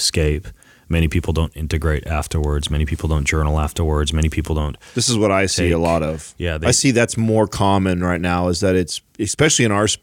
escape Many people don't integrate afterwards. Many people don't journal afterwards. Many people don't. This is what I see a lot of. Yeah, they, I see that's more common right now. Is that it's especially in our